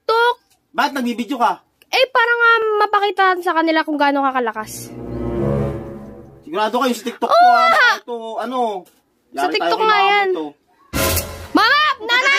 TikTok. Ba't nagbibideo ka? Eh, para nga ah, mapakita sa kanila kung gaano kakalakas. Sigurado kayo sa TikTok Oo ko. Ah, nga! Ito, ano, Sa TikTok nga yan. Ito.